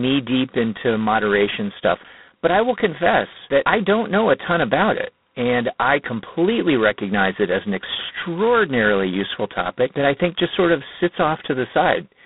knee deep into moderation stuff. But I will confess that I don't know a ton about it. And I completely recognize it as an extraordinarily useful topic that I think just sort of sits off to the side.